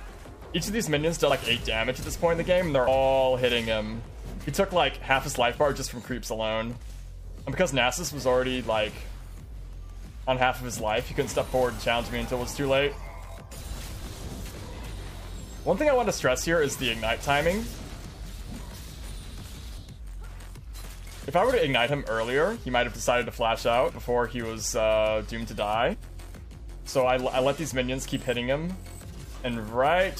Each of these minions does like 8 damage at this point in the game, and they're all hitting him. He took like half his life bar just from creeps alone. And because Nasus was already like on half of his life. He couldn't step forward and challenge me until it was too late. One thing I want to stress here is the ignite timing. If I were to ignite him earlier, he might have decided to flash out before he was uh, doomed to die. So I, let these minions keep hitting him. And right